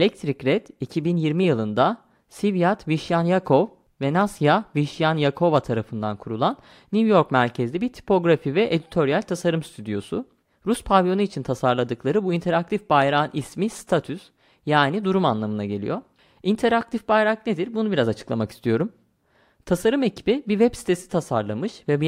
Electric Red 2020 yılında Sivyat Vishyanyakov ve Nasya Vishyanyakova tarafından kurulan New York merkezli bir tipografi ve editoryal tasarım stüdyosu. Rus pavyonu için tasarladıkları bu interaktif bayrağın ismi Status, yani durum anlamına geliyor. İnteraktif bayrak nedir? Bunu biraz açıklamak istiyorum. Tasarım ekibi bir web sitesi tasarlamış ve